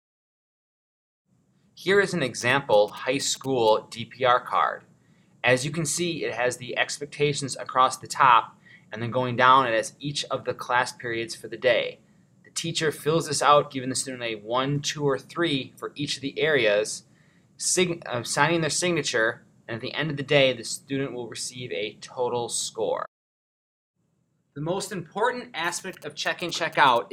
Here is an example high school DPR card. As you can see, it has the expectations across the top and then going down it has each of the class periods for the day. The teacher fills this out, giving the student a 1, 2, or 3 for each of the areas, sign uh, signing their signature, and at the end of the day, the student will receive a total score. The most important aspect of check-in, check-out